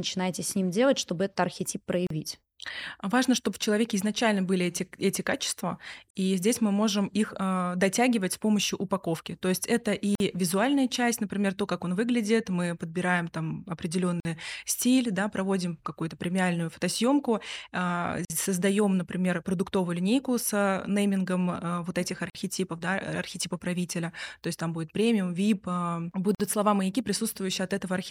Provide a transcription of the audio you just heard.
начинаете с ним делать, чтобы этот архетип проявить? Важно, чтобы в человеке изначально были эти, эти качества, и здесь мы можем их э, дотягивать с помощью упаковки. То есть это и визуальная часть, например, то, как он выглядит, мы подбираем там определенный стиль, да, проводим какую-то премиальную фотосъемку, э, создаем, например, продуктовую линейку с неймингом э, вот этих архетипов, да, э, архетипа правителя. То есть там будет премиум, VIP, э, будут слова-маяки, присутствующие от этого